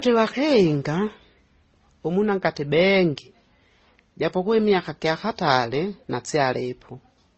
tevahenga, umunangatibengi, japokuwi myaha gya hatali, natsyalepo,